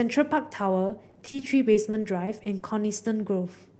Central Park Tower T Three Basement Drive and Coniston Grove